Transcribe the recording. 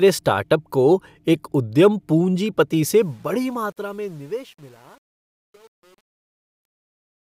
startup को एक उद्यम पूंजीपति से बड़ी मात्रा में निवेश मिला तो मेरी खुशी का पारावार